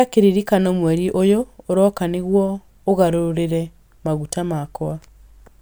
kĩririkano mweri ũyũ ũroka nĩguo ũgarũrĩre maguta makwa